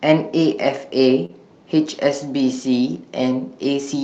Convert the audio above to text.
N A F A H S B C and A C